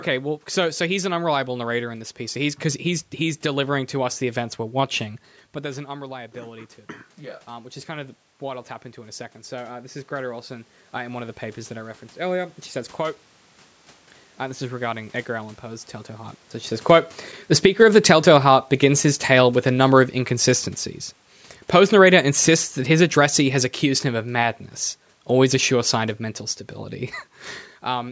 okay, well, so so he's an unreliable narrator in this piece. he's because he's he's delivering to us the events we're watching, but there's an unreliability to them. yeah, um, which is kind of what I'll tap into in a second. So uh, this is Greta Olson uh, in one of the papers that I referenced earlier. She says, "quote." and uh, this is regarding Edgar Allan Poe's Telltale Heart. So she says, quote, The speaker of the Telltale Heart begins his tale with a number of inconsistencies. Poe's narrator insists that his addressee has accused him of madness, always a sure sign of mental stability. um,